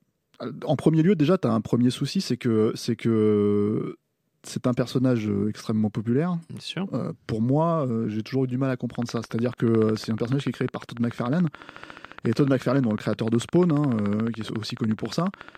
en premier lieu, déjà, tu as un premier souci, c'est que c'est que c'est un personnage euh, extrêmement populaire. Bien sûr. Euh, pour moi, euh, j'ai toujours eu du mal à comprendre ça. C'est-à-dire que c'est un personnage qui est créé par Todd McFarlane. Et Todd McFarlane, le créateur de Spawn, hein, qui est aussi connu pour ça,